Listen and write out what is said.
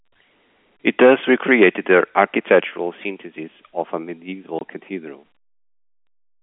He thus recreated the architectural synthesis of a medieval cathedral.